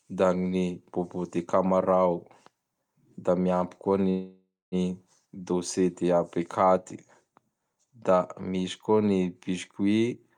da gn ny Bôbô de kamarao; da miampy koa ny Dose de Abekaty; da misy koa ny Biskwy